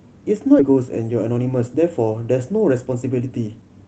it's not goes and you're anonymous therefore there's no responsibility